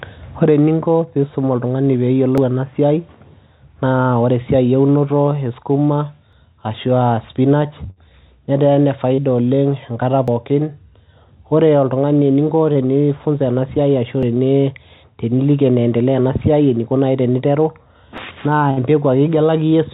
Ore eninko piisum oltung'ani peeyiolou ena siai naa ore esiai eunoto e skuma ashu aa spinach netaa ene faida oleng' enkata pookin. Ore oltung'ani eninko tenifunza ena siai ashu teni teniliki eneendelea ena siai eniko nai teniteru naa empeku ake igelaki iyie e